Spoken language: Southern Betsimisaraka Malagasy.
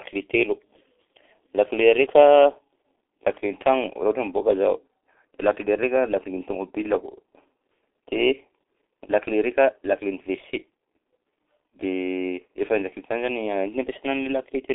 lakile telo, lakile araika laiken'ny tragno raha ohatra hoe miboaka zaho de lakile araika lakilen'ny tômôbilako, de lakile araika lakilen'ny WC de efa zakaiko tsara zany antony ampiasaina an'le lakile